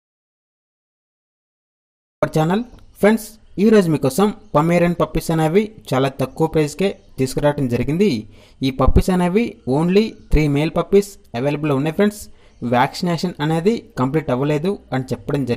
video hour channel friends ఈరోజు మీకోసం పమేరన్ puppies అనేవి చాలా తక్కువ ప్రైస్కే తీసుకురావడం జరిగింది ఈ పప్పీస్ అనేవి only three male puppies available ఉన్నాయి ఫ్రెండ్స్ వ్యాక్సినేషన్ అనేది కంప్లీట్ అవ్వలేదు అని చెప్పడం